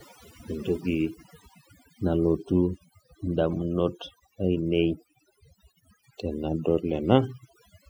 entoki nalotu indamunot ainei tenadol ena,